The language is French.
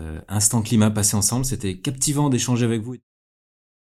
instant climat passé ensemble. C'était captivant d'échanger avec vous et de partager votre expérience